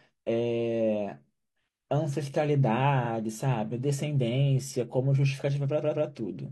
é, ancestralidade, sabe? Descendência como justificativa para tudo,